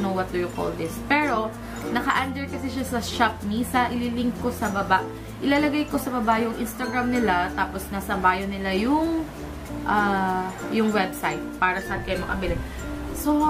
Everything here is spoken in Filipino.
know what do you call this. Pero, naka-under kasi siya sa Shop Misa. Ililink ko sa baba. Ilalagay ko sa baba yung Instagram nila, tapos nasa bio nila yung uh, yung website para sa kayo makabili